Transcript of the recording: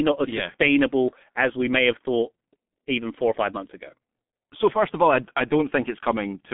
not as yeah. sustainable as we may have thought even four or five months ago? So first of all, I, I don't think it's coming to